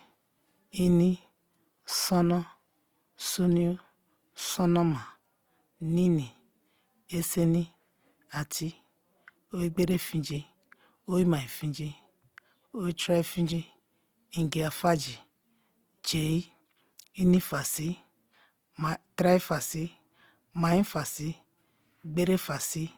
ini, sono, sonio sonoma nine, eseni, ati, oyi gbere finji, oyi mai finji, oyi trei finji ingia faji, jei, ini fa si, trei fasi mai fa si, gbere fa si,